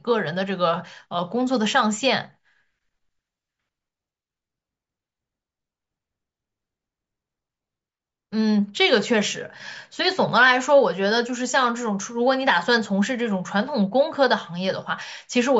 个人的这个呃工作的上限，嗯，这个确实，所以总的来说，我觉得就是像这种，如果你打算从事这种传统工科的行业的话，其实我